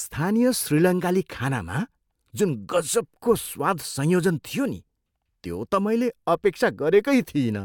स्थानीय श्रीलङ्काली खानामा जुन गजबको स्वाद संयोजन थियो नि त्यो त मैले अपेक्षा गरेकै थिइनँ।